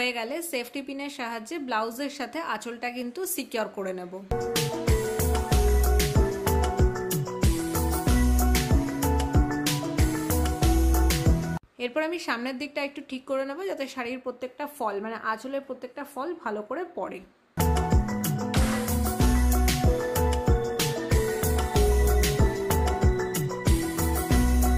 হয়ে গেলে সেফটি পিনের সাহায্যে ব্লাউজের সাথে আঁচলটা কিন্তু সিকিওর করে নেব এরপর আমি সামনের দিকটা একটু ঠিক করে নেবো যাতে শাড়ির প্রত্যেকটা ফল মানে আঁচলের প্রত্যেকটা ফল ভালো করে পড়ে